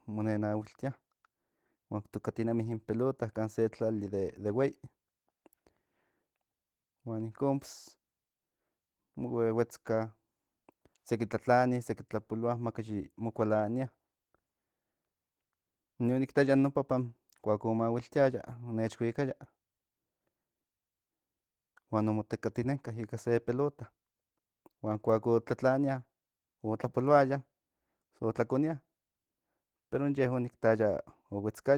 mo nen ahuiltia huan tokatinemin in pelota kan se tlali de huei huan inkon huehuetzka seki tlatlani seki tlapoloa maka yi mo kualania in me o nik taya in no papan koak o maguiltiaya o nech huikaya huan o mo tokatinenka ika se pelota huan koak o tlatlania o tlapoloaya o tlkonia pero in ye oniktaya o huetzcaya